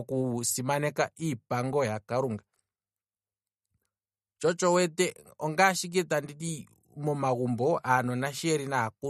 koku simaneka iipango yakalunga, tsho otsho wu wete, ongashi ike tanditi momagumbo, aanona shi yeli naakuluntu,